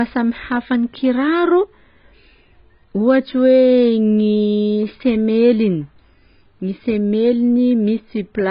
mahasamihafa ny kiraro: ohatsy hoe gny semeliny, ny semeliny misy